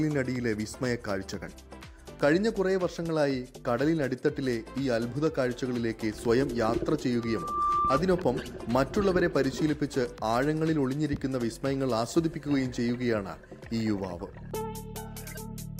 കടലിനടിയിലെ വിസ്മയ കാഴ്ചകൾ കഴിഞ്ഞ കുറേ വർഷങ്ങളായി കടലിനടിത്തട്ടിലെ ഈ അത്ഭുത കാഴ്ചകളിലേക്ക് സ്വയം യാത്ര ചെയ്യുകയും അതിനൊപ്പം മറ്റുള്ളവരെ പരിശീലിപ്പിച്ച് ആഴങ്ങളിൽ ഒളിഞ്ഞിരിക്കുന്ന വിസ്മയങ്ങൾ ആസ്വദിപ്പിക്കുകയും ചെയ്യുകയാണ് ഈ യുവാവ്